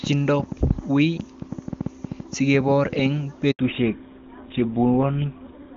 Pichindop wiy sikepor eng' petushek chepuoni